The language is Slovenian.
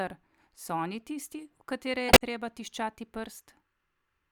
so oni tisti, v katere je treba tiščati prst?